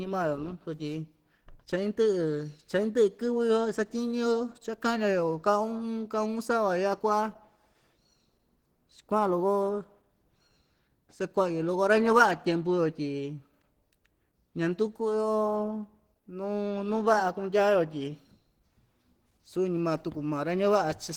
maa‑yo nuu sutyi cha indɨ'ɨ cha indɨ'ɨ kɨvɨ‑yo isatyiñu‑yo chakaña‑yo ka u'un ka u'un sava iya'a ku'a chi kua'an loko sakua'yɨ loko ra‑ñava'a tyempu‑yo tyi ñanduku‑yo nuu nuu va'a kundyaa‑yo tyi suu‑ñi ma tuku maa ra‑ñava'a